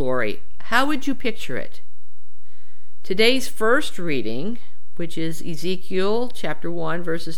glory, how would you picture it? Today's first reading, which is Ezekiel chapter 1, verses